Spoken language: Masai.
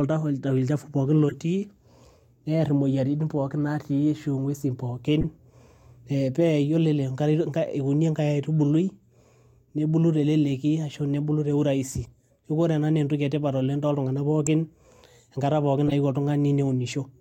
olchafu pookin lotii nerr imoyiaritin pookin natii ashu ing'uesin pookin pee yiolo eikuni enkae aitubulai nebulu teleleki ashu nebulu te urahisi neeku ore ena naa entoki etipat toltung'anak pookin enkata pookin nayieu oltung'ani neunisho.